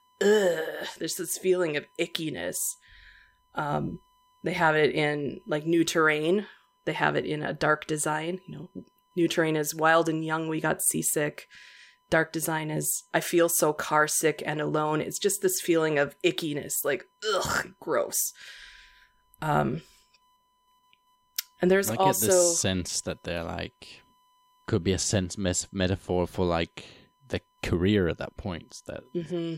ugh, there's this feeling of ickiness. Um, they have it in like new terrain. They have it in a dark design. You know, new terrain is wild and young. We got seasick. Dark design is I feel so car sick and alone. It's just this feeling of ickiness, like ugh, gross. Um, and there's I also this sense that they're like could be a sense mes- metaphor for like career at that point that mm-hmm.